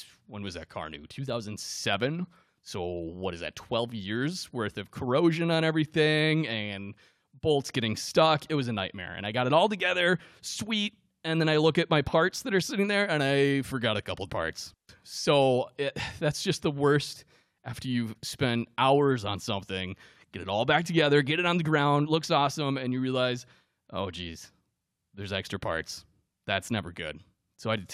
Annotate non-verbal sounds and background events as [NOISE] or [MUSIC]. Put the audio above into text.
when was that car new? 2007. So, what is that, 12 years worth of corrosion on everything and bolts getting stuck? It was a nightmare. And I got it all together, sweet. And then I look at my parts that are sitting there and I forgot a couple parts. So, eh, it, [SIGHS] that's just the worst after you've spent hours on something get it all back together, get it on the ground, looks awesome, and you realize, oh, geez, there's extra parts. That's never good. So I had to